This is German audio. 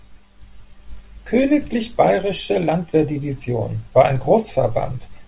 Königlich Bayerische Landwehr-Division war ein Großverband